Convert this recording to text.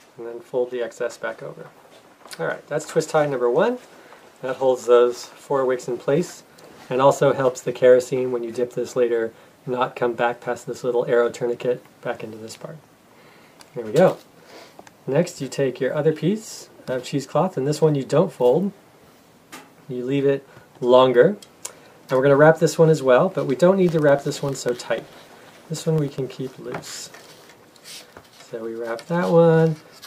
then fold the excess back over. Alright, that's twist tie number one. That holds those four wicks in place and also helps the kerosene when you dip this later not come back past this little arrow tourniquet back into this part. There we go. Next you take your other piece of cheesecloth and this one you don't fold. You leave it longer and we're going to wrap this one as well but we don't need to wrap this one so tight. This one we can keep loose. So we wrap that one.